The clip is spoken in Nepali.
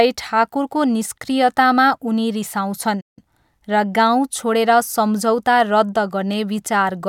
ठाकुरको निष्क्रियतामा उनी रिसाउँछन् र गाउँ छोडेर सम्झौता रद्द गर्ने विचार